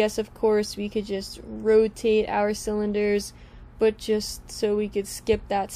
yes, of course, we could just rotate our cylinders, but just so we could skip that